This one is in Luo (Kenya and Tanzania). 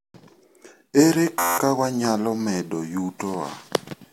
Ere kaka wanyalo medo yutowa?